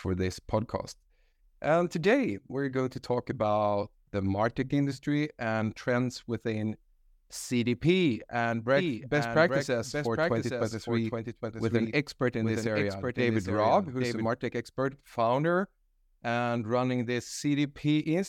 for this podcast. And today we're going to talk about the martech industry and trends within CDP and best practices for 2023 with an expert in this area, David Raab, who's a martech expert, founder and running this CDP